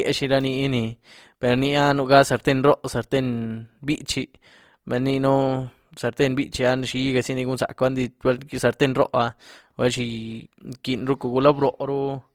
xira nii ah, per nyía nuga zarten ró, zarten bichí, bel inyíën zarten bichí áh xigazí ni gun´zacu baldi ba zarten ró áh bal xi iquinyrucu, gula broorú-broorú